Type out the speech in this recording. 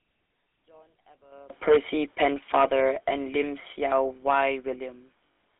John Eber Percy Pennefather and Lim Siew Wai William